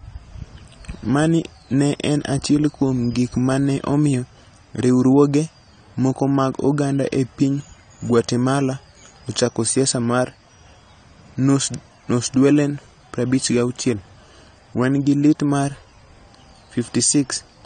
Mani ne en achiel kuom gik ma ne omiyo riwruoge moko mag oganda e piny Guatemala ochako siasa mar #NosDuelen56 ("wan gi lit mar 56